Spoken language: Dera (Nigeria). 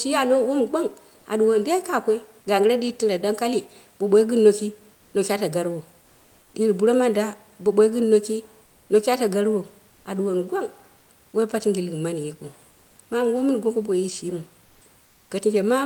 shi ya wom gwang a ɗuwoni dai ka koi ganggire ɗuitira dankali bo ɓo gɨn noki ata garwo ɗɨuru buromanda gɨn noki, noki ata garwo, a duwoni gwang woi batingɨling mani yikiu. Mamu woi mɨn buke ɓoyi shimiu. Gatinje mamu